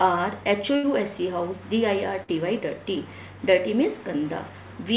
are H O U S C house D I R T Y dirty dirty means गंदा